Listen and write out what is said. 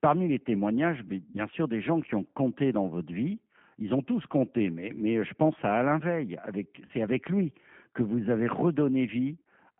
parmi les témoignages, bien sûr, des gens qui ont compté dans votre vie, ils ont tous compté, mais, mais je pense à Alain Veil. Avec, c'est avec lui que vous avez redonné vie